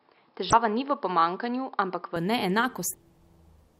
Težava ni v pomanjkanju, ampak v neenakosti!